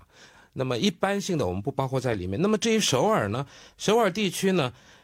那么一般性的我们不包括在里面。那么至于首尔呢，首尔地区呢，